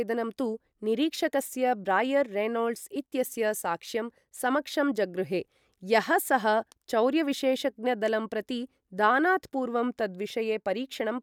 तु निरीक्षकस्य Bryar Reynolds इत्यस्य साक्ष्यं समक्षम् जगृहे, यः सः चौर्यविशेषज्ञ दलं प्रति दानात् पूर्वं तद्विषये परीक्षणं